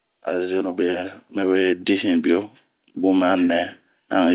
A zenube mɛ we di hinbio, bun ma nɛ ao yi